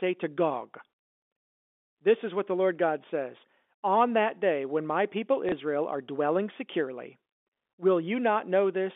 say to Gog, This is what the Lord God says On that day when my people Israel are dwelling securely, will you not know this